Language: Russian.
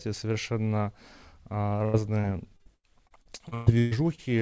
совершенно а, разные движухи